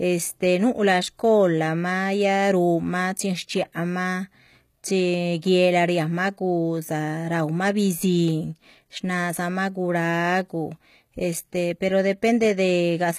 nu’hlama ru’nma chin rchia’hanma naague’l rria’hma lo ruhnngu’za rahwma bizihn rna’zurama guraagu